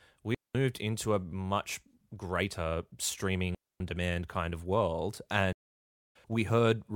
we moved into a much greater streaming demand kind of world. And we heard